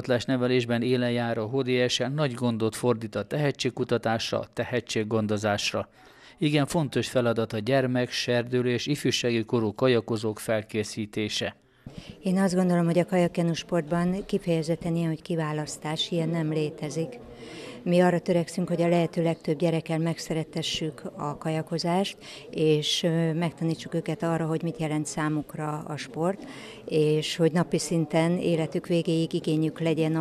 nevelésben élen HDS-en nagy gondot fordít a tehetségkutatásra, a tehetséggondozásra. Igen fontos feladat a gyermek, és ifjúsági korú kajakozók felkészítése. Én azt gondolom, hogy a kajakenu sportban kifejezetten ilyen, hogy kiválasztás, ilyen nem létezik. Mi arra törekszünk, hogy a lehető legtöbb gyerekkel megszeretessük a kajakozást, és megtanítsuk őket arra, hogy mit jelent számukra a sport, és hogy napi szinten életük végéig igényük legyen